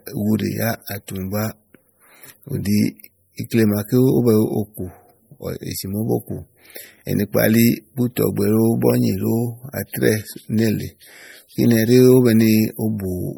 uguɖì yá àtùŋgba, ù ɖi ikle màa ké ówó bo kù ìsì màa ówó bo kù enikpalí bútɔgbe loo bɔ̀nyì lóó atrɛ́ɛ nélèe. kíni ɛɖí ówó be ni obù